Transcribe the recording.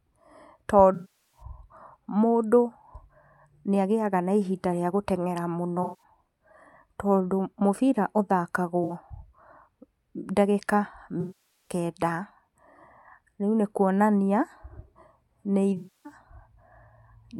tondũ mũndũ nĩ agĩaga na ihinda rĩa gũteng'era mũno tondũ mũbira ũthakagwo ndagĩka kenda. Rĩu nĩ kuonania nĩ